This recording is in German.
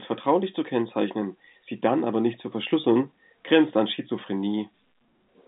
vertraulich zu kennzeichnen, sie dann aber nicht zu verschlüsseln, grenzt an Schizophrenie.